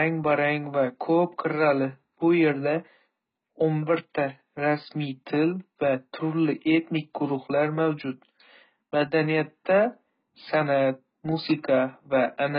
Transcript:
rang-barang va ko'p qirrali, bu erda o'n bir ta rasmiy til va turli etnik guruhlar mavjud. Madaniyatda san'at, musiqa va